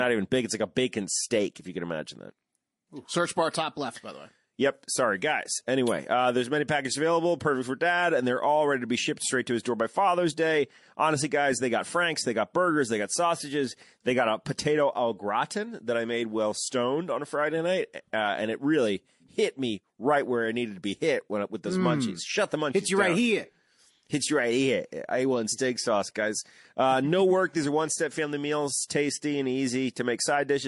not even big. It's like a bacon steak, if you can imagine that. Search bar top left, by the way. Yep. Sorry, guys. Anyway, uh, there's many packages available, perfect for dad, and they're all ready to be shipped straight to his door by Father's Day. Honestly, guys, they got franks, they got burgers, they got sausages, they got a potato au gratin that I made well stoned on a Friday night, uh, and it really hit me right where I needed to be hit when, with those mm. munchies. Shut the munchies. Hit you down. right here. Hits you right here. A1 steak sauce, guys. Uh, no work. These are one step family meals, tasty and easy to make side dishes,